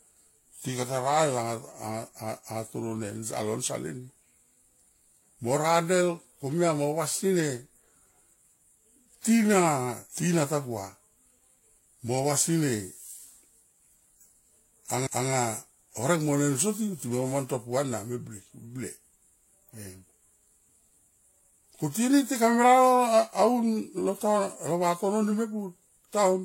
tikata radel anga toro ne alo nsal eni, mo radel koma mo vasi ne tina, tina ta gua mo vasi ne anga horek mo nen soti timo man to puana meblik ble e, kuti ni tika aun lo town lo vatono ni mepur town